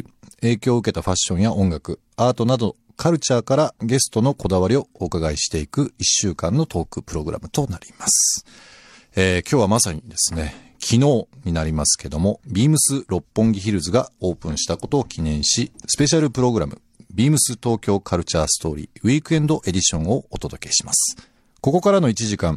影響を受けたファッションや音楽、アートなどカルチャーからゲストのこだわりをお伺いしていく1週間のトークプログラムとなります。えー、今日はまさにですね、昨日になりますけども、ビームス六本木ヒルズがオープンしたことを記念し、スペシャルプログラム、ビームス東京カルチャーストーリーウィークエンドエディションをお届けします。ここからの1時間、